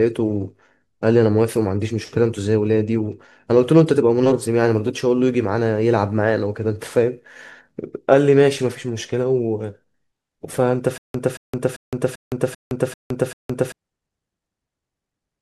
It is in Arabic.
فلقيته قال لي انا موافق وما عنديش مشكله انتوا زي ولادي وانا قلت له انت تبقى منظم يعني ما رضيتش اقول له يجي معانا يلعب معانا وكده انت فاهم قال لي ماشي ما فيش مشكله و... فانت